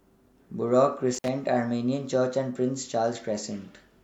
Buroh Crescent Armenian Church and Prince Charles Crescent